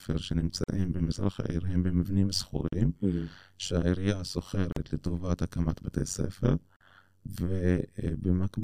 שנמצאים במזרח העיר הם במבנים שכורים, mm-hmm. שהעירייה סוחרת לטובת הקמת בתי ספר, ובמקביל